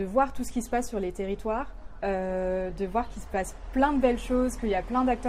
voir tout ce qui se passe sur les territoires, de voir qu'il se passe plein de belles choses, qu'il y a plein d'acteurs